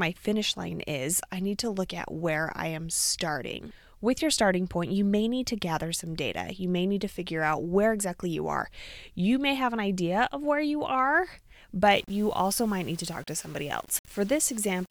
my finish line is, I need to look at where I am starting. With your starting point, you may need to gather some data. You may need to figure out where exactly you are. You may have an idea of where you are, but you also might need to talk to somebody else. For this example,